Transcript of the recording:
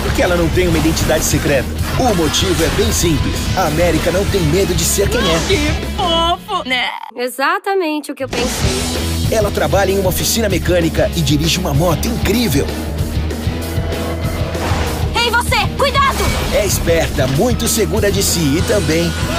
Por que ela não tem uma identidade secreta? O motivo é bem simples. A América não tem medo de ser quem é. Que fofo, né? Exatamente o que eu pensei. Ela trabalha em uma oficina mecânica e dirige uma moto incrível. Ei, você! Cuidado! É esperta, muito segura de si e também